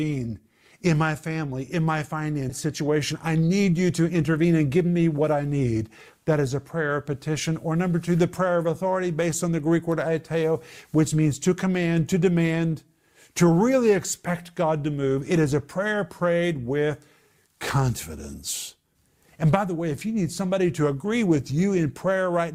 intervene in my family, in my finances, situation. I need you to intervene and give me what I need. That is a prayer of petition. Or number two, the prayer of authority based on the Greek word aiteo, which means to command, to demand, to really expect God to move. It is a prayer prayed with confidence. And by the way, if you need somebody to agree with you in prayer right